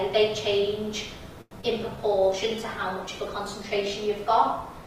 they change in proportion to how much of a concentration you've got.